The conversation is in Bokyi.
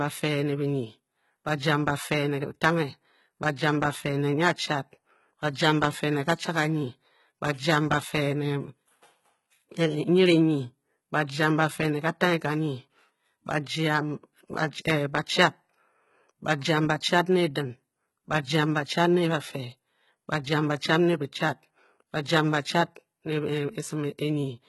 bafe ne binyi. bajam bafe ne bitangle. bajam bafe ne nyiachad. bajam bafe ne kachad ganyi. bajam bafe ne nyirinyi. bajam bafe ne katanghekanyi. bajam bachad. bajam bachad ne edin. bajam bachad ne bife. bajam bachad ne bichad. bajam bachad esim onyi.